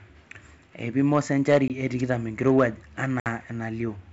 Eipimo senchari e tikitam enkirowuaj anaa enalioo.